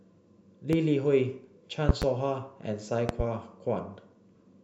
Lee Li Hui Chan Soh Ha and Sai Hua Kuan